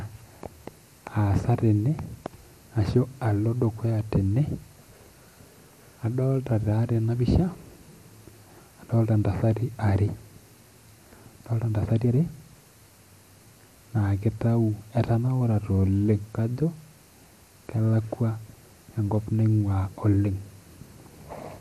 aasa tene ashu alo dukuya tene adolta taa tena pisha adolta intasati are adolta intasati are naa kitau etanaurate oleng kajo kelakua enkop naing'ua oleng